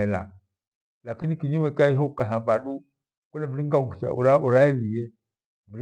ghaela lakini iho nkathambadu kolemringa ura- uraelie